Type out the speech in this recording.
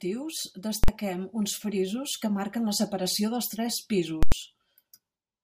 destaquem uns frisos que marquen la separació dels tres pisos.